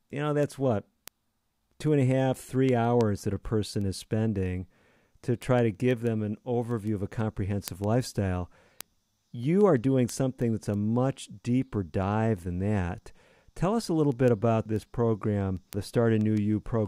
you know, that's what, two and a half, three hours that a person is spending to try to give them an overview of a comprehensive lifestyle. You are doing something that's a much deeper dive than that. Tell us a little bit about this program, the Start a New You program,